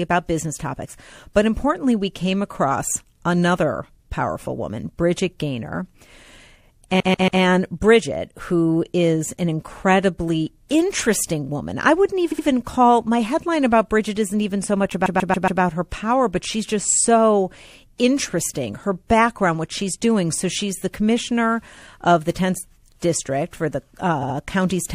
about business topics. But importantly, we came across another powerful woman, Bridget Gainer. And Bridget, who is an incredibly interesting woman. I wouldn't even call my headline about Bridget isn't even so much about her power, but she's just so interesting, her background, what she's doing. So she's the commissioner of the 10th district for the uh, county's